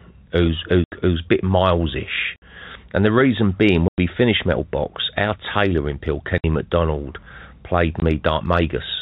who's who, who's a bit ish, and the reason being we finished Metal Box, our in PiL Kenny McDonald played me Dark Magus